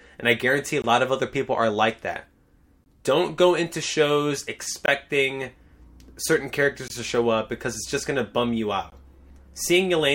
And I guarantee a lot of other people are like that don't go into shows expecting certain characters to show up because it's just gonna bum you out. Seeing Yelena